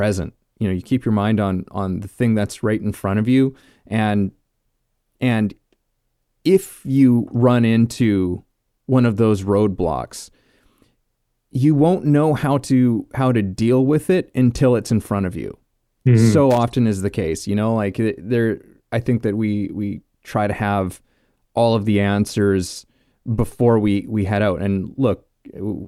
present, you know you keep your mind on on the thing that's right in front of you and and if you run into one of those roadblocks you won't know how to how to deal with it until it's in front of you mm-hmm. so often is the case you know like there i think that we we try to have all of the answers before we we head out and look